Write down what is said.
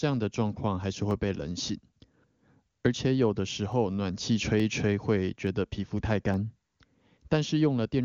这样的状况还是会被冷醒，而且有的时候暖气吹一吹会觉得皮肤太干。但是用了电